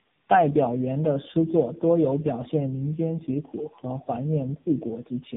戴表元的诗作多有表现民间疾苦和怀念故国之情